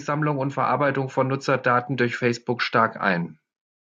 Sammlung und Verarbeitung von Nutzerdaten durch Facebook stark ein.